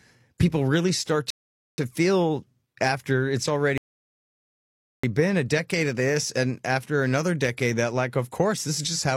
people really start to feel after it's already been a decade of this and after another decade that, like, of course, this is just how